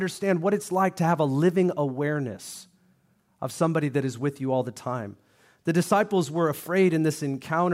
understand what it's like to have a living awareness of somebody that is with you all the time. The disciples were afraid in this encounter,